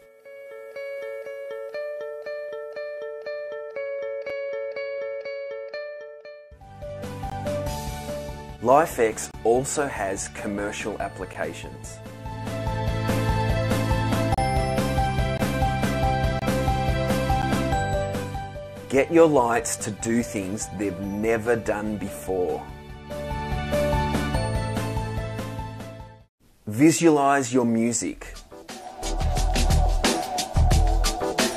LIFX also has commercial applications. Get your lights to do things they've never done before. Visualize your music.